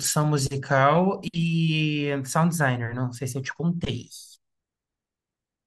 produção musical e sound designer, não sei se eu te contei.